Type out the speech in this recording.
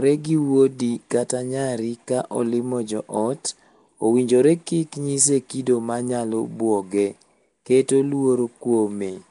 gi wuodi kata nyari ka olimo joot, owinjore kik nyise kido ma nyalo buoge (keto luoro kume).